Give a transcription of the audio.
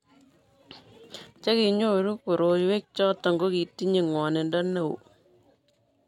che kinyoru koroiwek choto ko kitinyeing'wonindo neoo